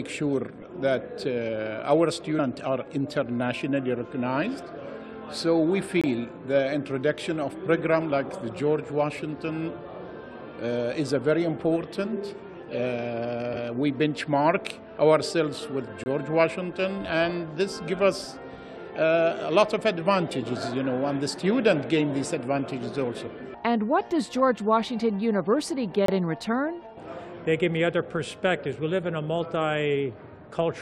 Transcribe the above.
sure that uh, our students are internationally recognized so we feel the introduction of program like the George Washington uh, is a very important. Uh, we benchmark ourselves with George Washington, and this give us uh, a lot of advantages, you know, and the student gain these advantages also. And what does George Washington University get in return? They give me other perspectives. We live in a multicultural